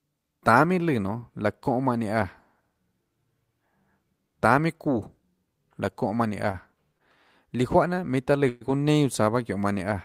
tanê minhà lùã láhã çóhã mánhã ninã áã tanê minhà çuúã çóhã mánhã ninã áã líã juáhà jnanà minhå taã lùã çounã neinâ çuuã tsaå çióhå mánhã ninã